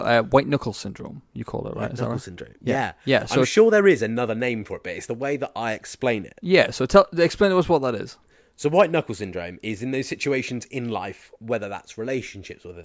uh, white knuckle syndrome. You call it right? White Knuckle right? syndrome. Yeah. Yeah, so- I'm sure there is another name for it, but it's the way that I explain it. Yeah. So, tell explain to us what that is. So, white knuckle syndrome is in those situations in life, whether that's relationships, whether